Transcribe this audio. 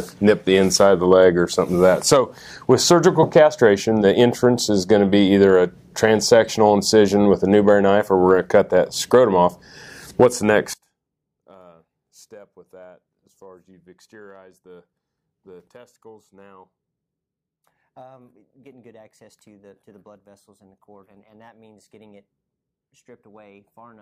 nip the inside of the leg or something like that. So with surgical castration, the entrance is going to be either a transectional incision with a Newberry knife, or we're going to cut that scrotum off. What's the next uh, step with that? As far as you've exteriorized the the testicles, now um, getting good access to the to the blood vessels in the cord, and, and that means getting it stripped away far